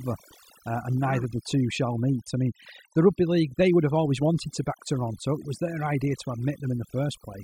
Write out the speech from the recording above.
other, uh, and neither ah. the two shall meet. I mean, the rugby league they would have always wanted to back Toronto. It was their idea to admit them in the first place,